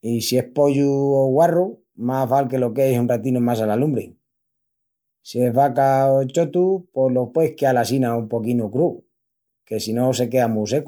I si es pollu o guarru, más val que lo queis un ratinu más ala lumbri. Si es vaca o chotu pos lo pueis queal assína un poquinu crúu que si no se quea mu secu.